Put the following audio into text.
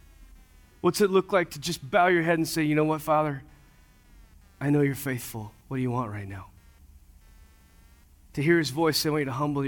What's it look like to just bow your head and say, you know what, Father? I know you're faithful. What do you want right now? To hear his voice, I want you to humble